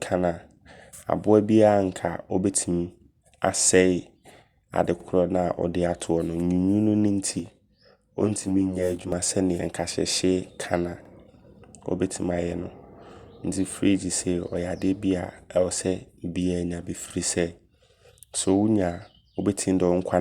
ka na a aboa biaa nka ɔbɛtim asɛe adekorɔ na wode ato hɔ nwununwunu no nti ɔntim nyɛ adwuma sɛneɛ nka hyeehyee ka na ɔbɛtim ayɛ no. Nti fridge sei ɔyɛ adeɛ bia ɛwɔ sɛ biaa nya bi. Firi sɛ, sɛ wonya a wobɛtim de wo nkwane